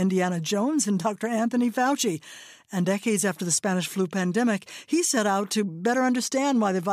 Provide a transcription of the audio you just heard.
Indiana Jones and Dr. Anthony Fauci. And decades after the Spanish flu pandemic, he set out to better understand why the